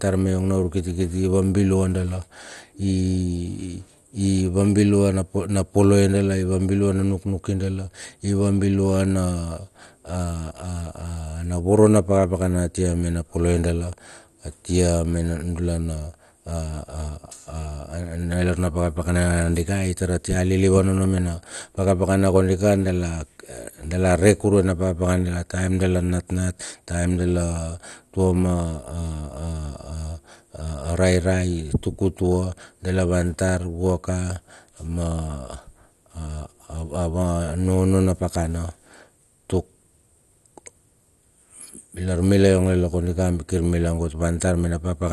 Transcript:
tar me na yong na urkitikiti i vabilua dala, i i vabilua na polo na poloe dala, i vabilua na nuknuki dala, i vabilua na aaa na voro na pakapakana a tia me na poloi dala, atia mena nudala a a a a ilar na pakapakana nagandika. Ai tar a tia lilivan onno mena pakapakana kondika dala, dala re kurue na pakapakana taem dala natnat taem dala tua ma a a a a a rairai tuk utua dala van tar vuaka ma ava a a nono na pakana tuk larmila yong lala kondika kir mila kot van tar me na pakapakana